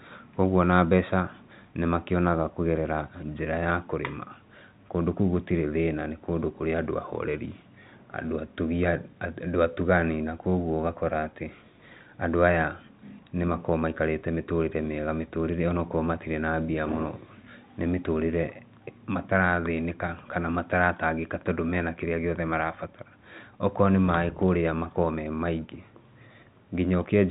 Kwoguo ona mbeca nĩ makĩonaga kũgerera njĩra ya kũrĩma. Kũndũ kũu gũtirĩ thĩna, nĩ kũndũ kũrĩa andũ ahoreri, andũ atugi, andũ atugani. Na kwoguo ũgakora atĩ, andũ aya nĩ makoragwo maikarĩte mĩtũrĩre mĩega, mĩtũrĩre onakorwo matirĩ na mbia mũno, nĩ mĩtũrĩre matarathĩnĩka, kana mataratangĩka tondũ mena kĩrĩa gĩothe marabatara. Okorwo nĩ maaĩ kũũrĩa makoragwo me maingĩ. Nginya ũkĩenja